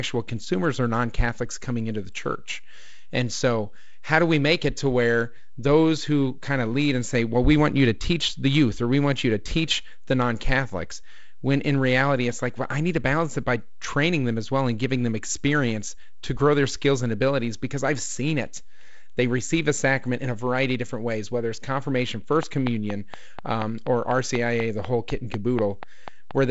actual consumers are non Catholics coming into the church. And so, how do we make it to where those who kind of lead and say, well, we want you to teach the youth or we want you to teach the non Catholics, when in reality, it's like, well, I need to balance it by training them as well and giving them experience to grow their skills and abilities because I've seen it. They receive a sacrament in a variety of different ways, whether it's confirmation, first communion, um, or RCIA, the whole kit and caboodle, where